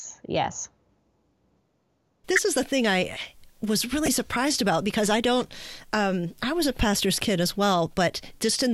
yes. This is the thing I was really surprised about because I don't, um, I was a pastor's kid as well, but just in